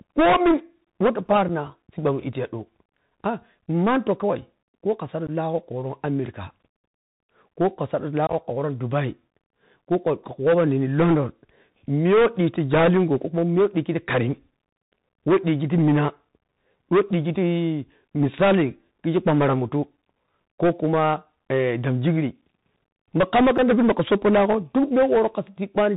Komin wah ta farima sibbamun te tiyadho “aa” monto kawai ko kha sandhau tehgho khan sandhau lehgho khan wprpn amirika ko kwa saddau lagho kkha woron dubai ko ka ka woronini london miya wah dhigi ti jahgo ko kumi miyawag dheji ti karim wah dhigi ti mina wah dhigi tii misali khizi pabbaran mutu ko kuma damagigri ma kham makaranta tipidhi makha soppo lahgho duk miya wah soppo lahni